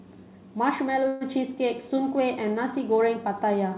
marshmallow cheesecake Soon Kueh and Nasi Goreng Pattaya